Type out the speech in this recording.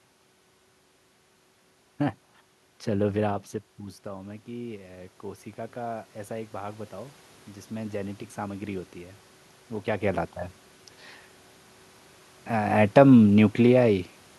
चलो फिर आपसे पूछता हूँ मैं कि अ, कोशिका का ऐसा एक भाग बताओ जिसमें जेनेटिक सामग्री होती है वो क्या कहलाता है एटम न्यूक्लियाई